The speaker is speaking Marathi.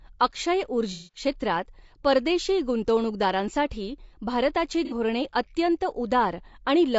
अक्षयऊर्जा क्षेत्रात परदेशी गुंतवणूकदारांसाठी भारताची धोरणे अत्यंत उदार आणि